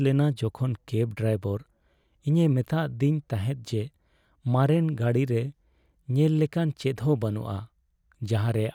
ᱞᱮᱱᱟ ᱡᱚᱠᱷᱚᱱ cab driver ᱤᱧᱮ ᱢᱮᱛᱟᱫᱤᱧ ᱛᱟᱦᱮᱸᱫ ᱡᱮ ᱢᱟᱨᱮᱱ ᱜᱟᱲᱨᱮ ᱧᱮᱞ ᱞᱮᱠᱟᱱ ᱪᱮᱫᱦᱚᱸ ᱵᱟᱹᱱᱩᱜᱼᱟ, ᱡᱟᱦᱟᱸᱨᱮ